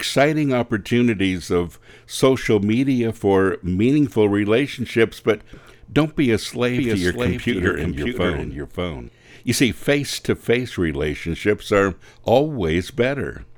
exciting opportunities of social media for meaningful relationships, but don't be a slave to your computer and your phone. You see, face to face relationships are always better.